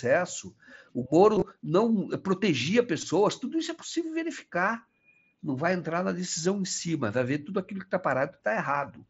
processo. O Moro não protegia pessoas. Tudo isso é possível verificar. Não vai entrar na decisão em cima. vai ver tudo aquilo que está parado está errado.